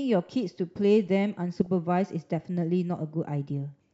your kids to play them unsupervised is definitely not a good idea